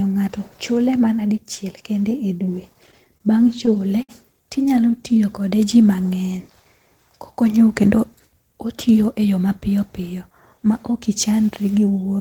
ng'ato chule mana dicheil kende e dwe. Bang' chule tinyalo tiyokode ji mang'eny. Kokonyou kendo otiyo e yo mapiyopiyo ma ok ichandri giwuotho